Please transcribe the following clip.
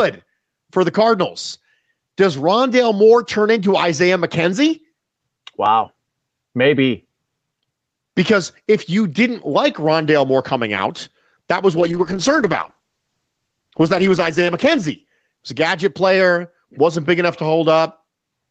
for the Cardinals. Does Rondale Moore turn into Isaiah McKenzie? Wow. Maybe. Because if you didn't like Rondale Moore coming out, that was what you were concerned about. Was that he was Isaiah McKenzie. He was a gadget player, wasn't big enough to hold up.